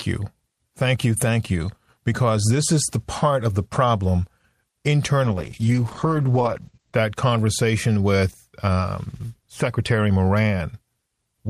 you, thank you, thank you because this is the part of the problem internally. You heard what that conversation with um, Secretary Moran